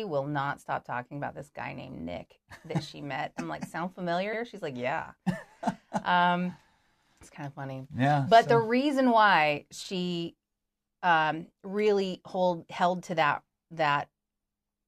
will not stop talking about this guy named Nick that she met. I'm like, sound familiar? She's like, yeah. Um, it's kind of funny. Yeah. But so. the reason why she um, really hold held to that that